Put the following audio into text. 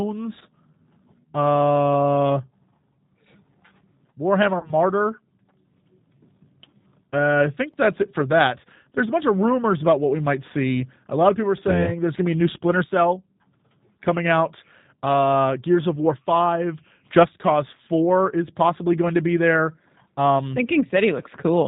Bones. Uh, Warhammer Martyr. Uh, I think that's it for that. There's a bunch of rumors about what we might see. A lot of people are saying yeah. there's going to be a new Splinter Cell coming out. Uh, Gears of War 5, Just Cause 4 is possibly going to be there. Um, Sinking City looks cool.